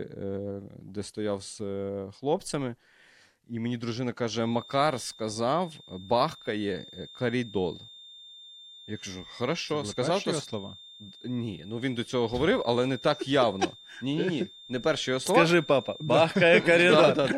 е, де стояв з е, хлопцями, і мені дружина каже: Макар сказав, бахкає е, карідол. Я кажу, хорошо, сказав. Це слова? Ні, ну він до цього говорив, але не так явно. Ні-ні. ні не перші його слова. Скажи, папа, бахкає коридор.